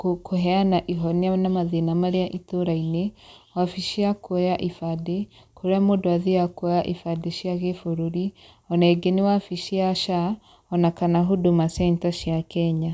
kῦheana ihonia na mathῖna marῖa itῦra-inῖ, wabici cia kuoya ibandῖ, kῦrῖa mῦndῦ athiaga kuoya ibandῖ cia gῖbῦrῦri, ona ῖngῖ nῖ wabici ya SHA ona kana Huduma centre cia Kenya.